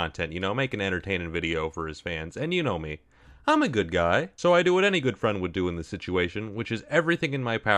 content. You know, make an entertaining video for his fans, and you know me. I'm a good guy, so I do what any good friend would do in this situation, which is everything in my